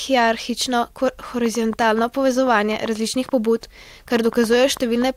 nehierarhično horizontalno povezovanje različnih pobud, kar dokazujejo številne